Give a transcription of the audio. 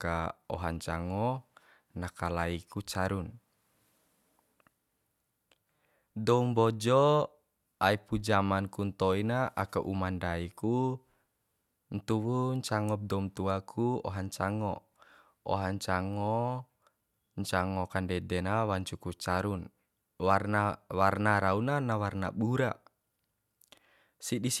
aka oha ncango na kalai ku carun dou mbojo aipu jaman ku ntoi na aka uma ndai ku ntuwu ncangop doum tua ku oha ncango oha ncango ncango kandede na wancu ku carun warna warna rau na na warna bura sidi